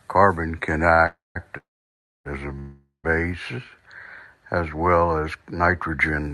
Carbon can act as a base as well as nitrogen